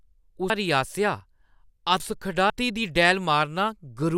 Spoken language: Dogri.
उस खढारी आसेआ अति दी डैह्‌ल मारना